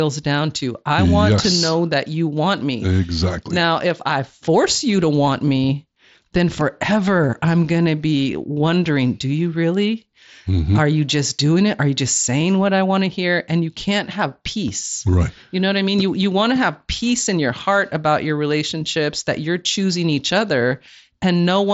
down to. I want yes. to know that you want me. Exactly. Now, if I force you to want me, then forever I'm going to be wondering, do you really? Mm-hmm. Are you just doing it? Are you just saying what I want to hear? And you can't have peace. Right. You know what I mean? You you want to have peace in your heart about your relationships that you're choosing each other and no one